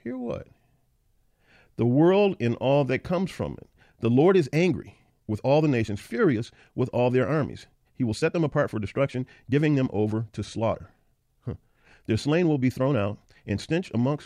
Hear what? The world and all that comes from it. The Lord is angry with all the nations, furious with all their armies. He will set them apart for destruction, giving them over to slaughter. Huh. Their slain will be thrown out, and stench amongst